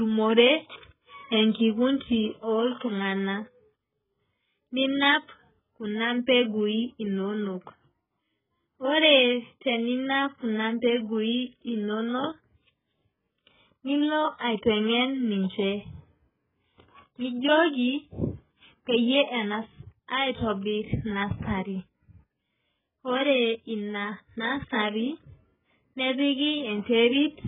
atumore enkikundi oo iltung'anak. Ninap kuna mbeguin inonok. Ore teninap kuna mbeguin inonok nilo aiteng'en ninche. Nijoki peyie eng'as aitobir nursery. Ore ina nursery nepiki enterit